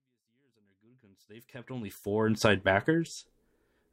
previous years under Gutekunst, they've kept only four inside backers